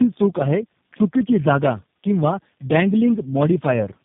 चूक आहे चुकीची जागा किंवा डँग्लींग मॉडिफायर.